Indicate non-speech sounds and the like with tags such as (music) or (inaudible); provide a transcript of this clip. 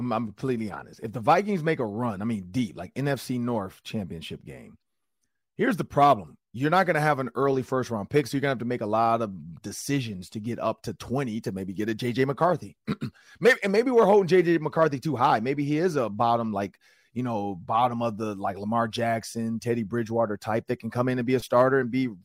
I'm, I'm completely honest. If the Vikings make a run, I mean deep, like NFC North championship game. Here's the problem: you're not going to have an early first round pick. So you're going to have to make a lot of decisions to get up to 20 to maybe get a JJ McCarthy. (clears throat) maybe, and maybe we're holding JJ McCarthy too high. Maybe he is a bottom, like, you know, bottom of the like Lamar Jackson, Teddy Bridgewater type that can come in and be a starter and be